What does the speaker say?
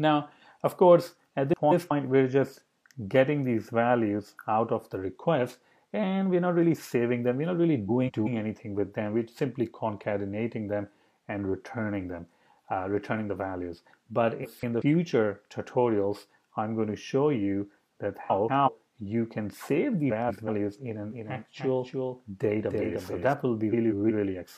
Now, of course, at this point, we're just getting these values out of the request and we're not really saving them. We're not really doing anything with them. We're simply concatenating them and returning them, uh, returning the values. But in the future tutorials, I'm going to show you that how you can save these values in an actual database. So that will be really, really